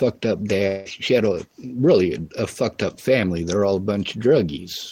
fucked up dad. She had a really a, a fucked up family. They're all a bunch of druggies,